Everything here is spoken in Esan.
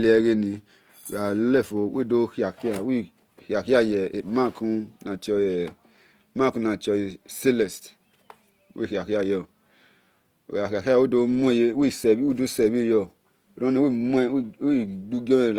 egheni wel gha-lefo wil, do khia- khia ye kpamaku na tioe stalless wil khia-kha yor wel gha khia khia yor wil dor sebhi hi yor egheni wi duo giomheren